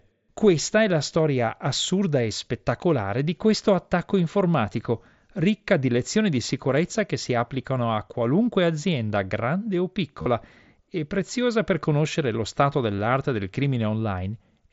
Questa è la storia assurda e spettacolare di questo attacco informatico, ricca di lezioni di sicurezza che si applicano a qualunque azienda, grande o piccola, e preziosa per conoscere lo stato dell'arte del crimine online